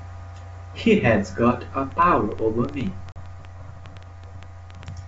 He has got a power over me.